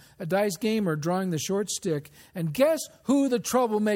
a dice game or drawing the short stick, and guess who the troublemaker